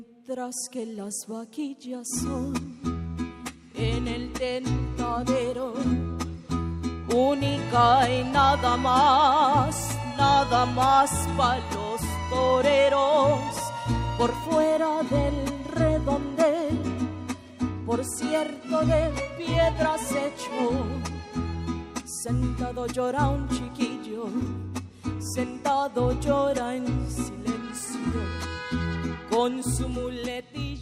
que las vaquillas son en el tentadero, única y nada más, nada más para los toreros, por fuera del redondel, por cierto de piedras hecho, sentado llora un chiquillo, sentado llora en consumul letijan